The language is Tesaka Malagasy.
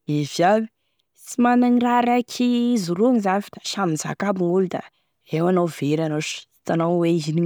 gne viavy, tsy managny raha raiky hizoroagny zany fa da samy mizaka aby gn'olo da eo anao very anao, sy hitanao hoe ino